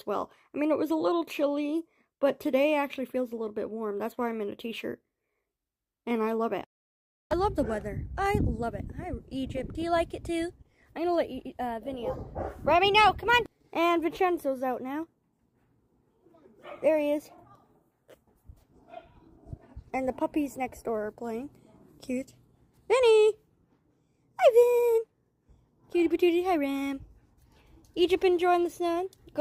well. I mean, it was a little chilly but today actually feels a little bit warm. That's why I'm in a t-shirt. And I love it. I love the weather. I love it. Hi, Egypt. Do you like it too? I'm going to let you, uh, Vinny out. Remy, no. Come on. And Vincenzo's out now. There he is. And the puppies next door are playing. Cute. Vinny! Hi, Vin! Cutie patootie, hi, Ram. Egypt enjoying the sun. Go